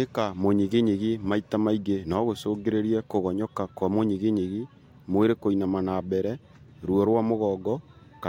mũnyiginyigi maita maingĩ nogũcũngĩrĩrie kũgonyoka kwa mũnyiginyigi, mwĩrĩ kũinama na mbere , ruo rwa mũgongo